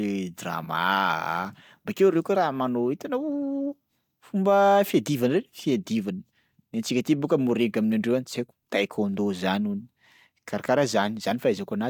drama, bakeo reo koa raha manao hitanao fomba fiadivana reny, fiadivana ny antsika aty bôka morenga amin'ny andreo any tsy haiko taekwondo zany hono. Karakaraha zany, zany fahaizako anazy